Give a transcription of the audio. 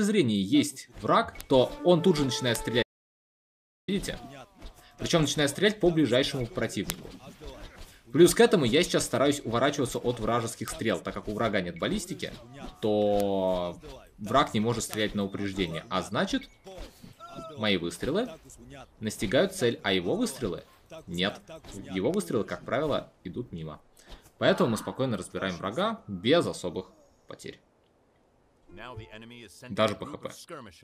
зрения есть враг, то он тут же начинает стрелять Видите? Причем начинает стрелять по ближайшему противнику. Плюс к этому я сейчас стараюсь уворачиваться от вражеских стрел, так как у врага нет баллистики, то враг не может стрелять на упреждение. А значит, мои выстрелы настигают цель, а его выстрелы нет. Его выстрелы, как правило, идут мимо. Поэтому мы спокойно разбираем врага без особых потерь. Даже по хп.